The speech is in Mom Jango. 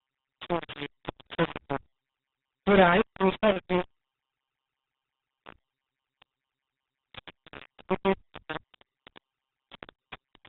soo usa i bo̱'sa zullə. Kəra i ku'uska elei apu naa wa'kiwi, wa'kiwi a mo̱o̱rə ezizi ku'uska kəra eki, ur boo i kaau kan ɓaalə dii səna ku'sa kəra